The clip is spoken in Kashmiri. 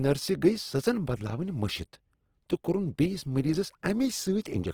نرسہِ گیہ سژن بدلاوٕنۍ مشِتھ تہٕ كو٘رٗن بییِس مریضس امہِ سۭتۍانجكشن